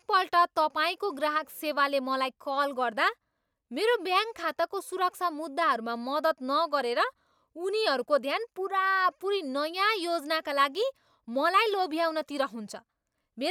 तपाईँको ग्राहक सेवाले मलाई कल गर्दा मेरो ब्याङ्क खाताको सुरक्षा मुद्दाहरूमा मद्दत नगरेर उनीहरूको ध्यान पुरापुरी नयाँ योजनाका लागि मलाई लोभ्याउनतिर हुन्छ। मेरो